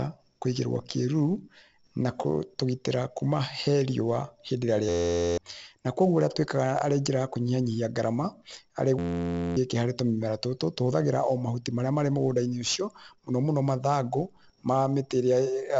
kũigĩrwo kĩruru na gũtũgitĩra kũma he riũa hĩndĩ ĩrĩa rĩa na kwoguo ũrĩa twĩkaga arĩ njĩra ya kũnyihanyihia gharama arĩ gĩkĩ harĩ tũmũmera tũtũ, tũhũthagĩra o mahuti marĩa marĩ mũgũnda-inĩ ũcio mũno mũno mathangũ mamĩtĩ ĩrĩa